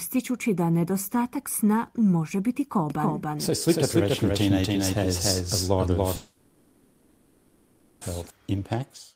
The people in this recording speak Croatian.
ističući da nedostatak sna može biti koban. So sleep deprivation in teenagers has a lot of impacts.